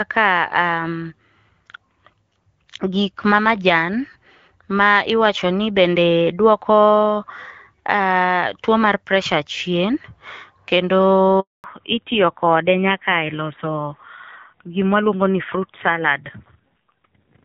kaka gik mamajan ma iwacho ni bende dwoko tuwo mar pressure chien, kendo itiyo kode nyaka i loso gima waluongo ni fruit salad.